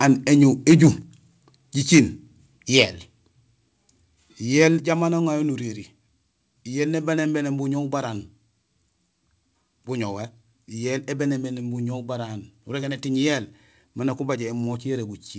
aan éñoow; éju jiciil: yéél; yéél jamba aan aŋayo nuréri. Yéél nébénébénéén buñoow bara aan; buñoow yéél ébénébénéén buñoow bara aan. Urégéén éting yéél, man nak ubaaj émooc yara guciil.